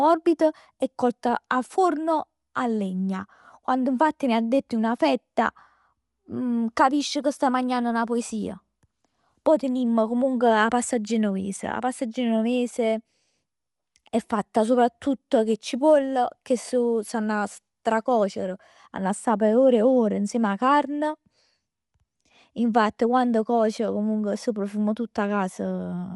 morbido e cotto con il forno a legna. Quando infatti ne addenti una fetta capisci che staje magnann 'na poesia. Pò tenimm comunque 'a pasta 'a genuves. 'A pasta a genovese è fatta soprattutto cu 'e cipoll che so, che s'anna stracocere. 'Anna sta p' ore e ore insieme 'a carn. Infatti quann coce comunque s' profuma tutt 'a cas d'